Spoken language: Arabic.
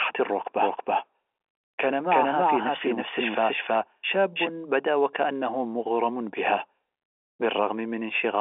تحت الركبة. كان معها في نفس المستشفى شاب بدا وكأنه مغرم بها، بالرغم من انشغالها